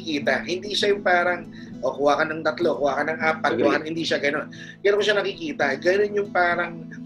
nakikita. Hindi siya yung parang, o oh, kuha ka ng tatlo, kuha ka ng apat, okay. kuha ka, hindi siya ganun. Ganun ko siya nakikita. Ganun yung parang